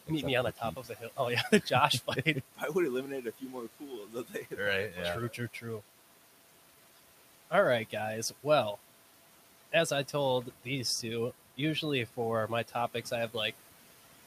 Meet me on the top keeps. of the hill. Oh yeah, the Josh fight. I would eliminate a few more fools. Right. Yeah. True. True. True. All right, guys. Well, as I told these two, usually for my topics, I have like four